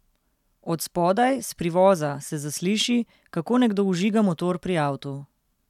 Od spodaj, s privoza, se zasliši, kako nekdo vžiga motor pri avtu.